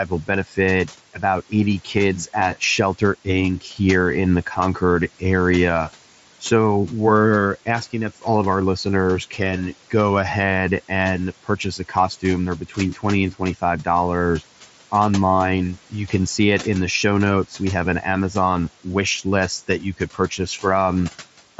will benefit about 80 kids at Shelter Inc. here in the Concord area. So we're asking if all of our listeners can go ahead and purchase a costume. They're between 20 and $25 online. You can see it in the show notes. We have an Amazon wish list that you could purchase from.